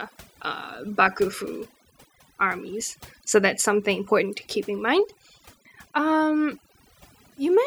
uh, Bakufu armies. So that's something important to keep in mind. Um, you